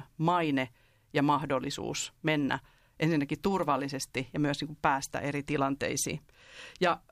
maine ja mahdollisuus mennä ensinnäkin turvallisesti ja myös niin kuin päästä eri tilanteisiin. Ja